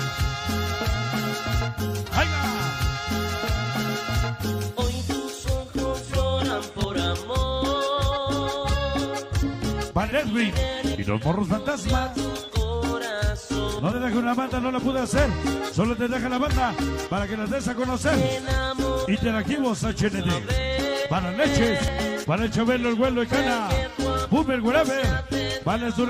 ¡Ahí Hoy tus ojos por amor. Vale, Ledwin y los morros fantasmas. No te dejo una banda, no la pude hacer. Solo te dejo la banda para que la des a conocer. ¡Y Interactivos HND. Para leches, para el chabelo, el vuelo y cana. Uber vale ¡Vale, Sur